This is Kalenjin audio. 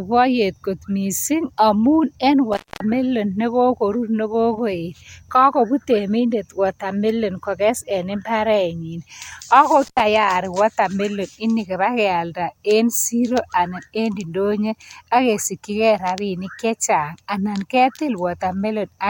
boiboiyet kot mising' amun en watermelon negagorur negogoet. Ka go put emindet watermelon en imbarenyin. Ago tayari pa ke alda en ndonyo.